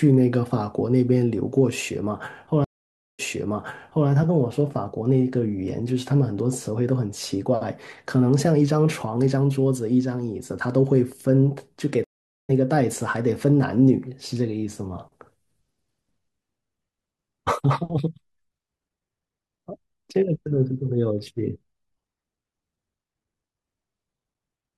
那个法国那边留过学嘛，后来他跟我说，法国那个语言就是他们很多词汇都很奇怪，可能像一张床、一张桌子、一张椅子，他都会分，就给那个代词还得分男女，是这个意思吗？这个真的是特别有趣